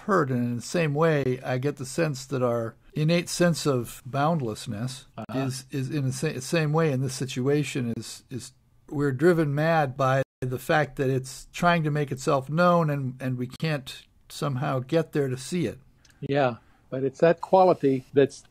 heard. And in the same way, I get the sense that our innate sense of boundlessness uh-huh. is is in the sa- same way in this situation is is we're driven mad by the fact that it's trying to make itself known and and we can't somehow get there to see it. Yeah. But it's that quality that's